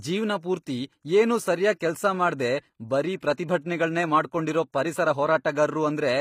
ಜೀವ್ನ ಪೂರ್ತಿ ಏನೂ ಸರ್ಯಾಗ್ ಕೆಲ್ಸ ಮಾಡ್ದೇ ಬರೀ ಪ್ರತಿಭಟ್ನೆಗಳ್ನೇ ಮಾಡ್ಕೊಂಡಿರೋ ಪರಿಸರ ಹೋರಾಟಗಾರ್ರು ಅಂದ್ರೆ